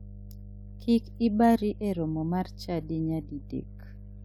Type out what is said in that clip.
Kik ibari e romo mar chadi nyadi dek.